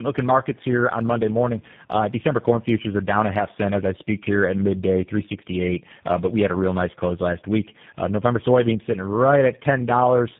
looking markets here on Monday morning. December corn futures are down a half cent as I speak here at midday, 368. but we had a real nice close last week. November soybeans sitting right at ten dollars dollars